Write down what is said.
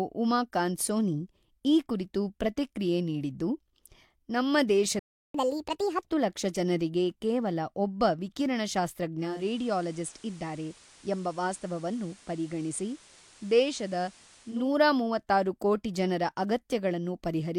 ಉಮಾಕಾಂತ್ ಸೋನಿ ಈ ಕುರಿತು ಪ್ರತಿಕ್ರಿಯೆ ನೀಡಿದ್ದು, ನಮ್ಮ ದೇಶದಲ್ಲಿ ಪ್ರತಿ ಹತ್ತು ಲಕ್ಷ ಜನರಿಗೆ ಕೇವಲ ಒಬ್ಬ ವಿಕಿರಣಶಾಸ್ತ್ರಜ್ಞ ರೇಡಿಯಾಲಜಿಸ್ಟ್ ಇದ್ದಾರೆ ಎಂಬ ವಾಸ್ತವವನ್ನು ಪರಿಗಣಿಸಿ, ದೇಶದ ನೂರ ಮೂವತ್ತಾರು ಕೋಟಿ ಜನರ ಅಗತ್ಯಗಳನ್ನು